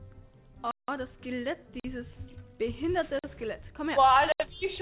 Oh, das Skelett, dieses behinderte Skelett. Komm her. Boah, Alter, wie ich